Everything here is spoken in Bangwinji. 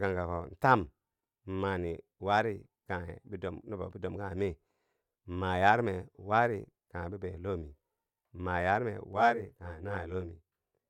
yarkangkako tam mani wari kanghe nubo bidom kanghe me ma yarime wari kanghe bibeyo lomi, ma yarume wari kanghe nawiye lohmiye